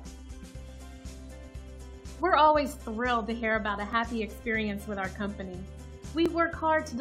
We're always thrilled to hear about a happy experience with our company. We work hard to